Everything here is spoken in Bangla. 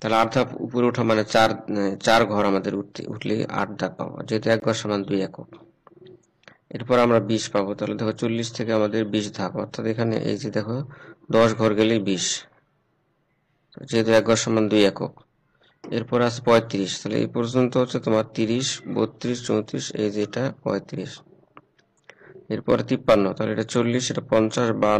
তাহলে আট ধাপ উপরে ওঠা মানে চার চার ঘর আমাদের উঠতে উঠলে আট ধাপ পাবো যেহেতু এক ঘর সমান দুই একক এরপর আমরা বিশ পাবো তাহলে দেখো চল্লিশ থেকে আমাদের বিশ ধাপ অর্থাৎ এখানে এই যে দেখো দশ ঘর গেলেই বিশ যেহেতু এক ঘর সমান দুই একক এরপর আছে পঁয়ত্রিশ তাহলে এই পর্যন্ত হচ্ছে তোমার তিরিশ বত্রিশ চৌত্রিশ এই যে এটা পঁয়ত্রিশ এরপর তিপ্পান্ন তাহলে এটা চল্লিশ এটা পঞ্চাশ বাহান্ন